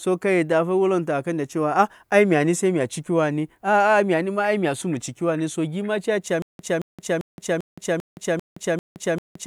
kada fa wuliŋ tu a mən a maa ni ma sai ciki wani kayi gha